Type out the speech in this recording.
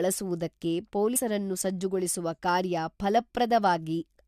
ಬಳಸುವುದಕ್ಕೆ ಪೊಲೀಸರನ್ನು ಸಜ್ಜುಗೊಳಿಸುವ ಕಾರ್ಯ ಫಲಪ್ರದವಾಗಿ